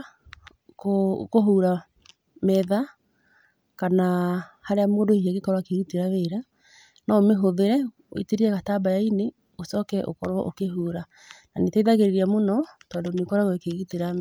kũhura metha, kana harĩa mũndu hihi angĩkorwo akĩrutĩra wĩra, no ũmĩhũthĩre, wĩitĩrĩrie gatambaya-inĩ, ũcoke ũkorwo ũkĩhura. Na nĩ ĩteithagĩrĩria mũno, tondũ nĩ ĩkoragwo ĩkĩgitĩra